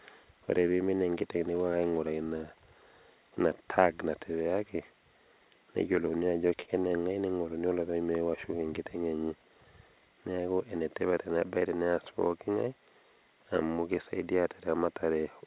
ore ake pee eimin enkiteng nipopuo ake ainguraa ina tag natipikaki, neyiolouni ajo keneye nipotokini olopeny meeu ashuk enkiteng enye. neeku ene tipat ena bae tenees pookingae. amu kisaidia terematare